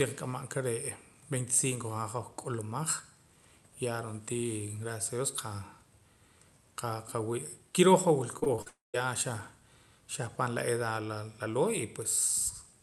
tii qak'aman ka re' 25 haab' reh hoj k'ulumaj ya ro'na tii gracias a dios qaqawii' kiroo hoj wilkooj xah pana la edad laloo' y pues